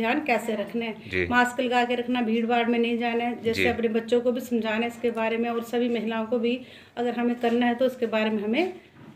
ध्यान कैसे रखने मास्क लगा के रखना भीड़ भाड़ में नहीं जाना है जैसे अपने बच्चों को भी समझाना है इसके बारे में और सभी महिलाओं को भी अगर हमें करना है तो इसके बारे में हमें